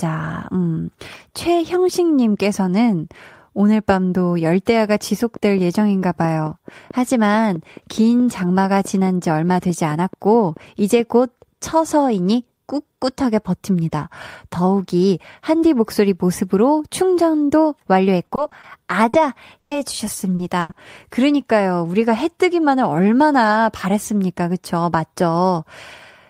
보자. 음. 최형식님께서는 오늘 밤도 열대야가 지속될 예정인가 봐요. 하지만 긴 장마가 지난 지 얼마 되지 않았고, 이제 곧 처서이니 꿋꿋하게 버팁니다. 더욱이 한디 목소리 모습으로 충전도 완료했고, 아자! 해 주셨습니다. 그러니까요, 우리가 해 뜨기만을 얼마나 바랬습니까? 그쵸? 맞죠?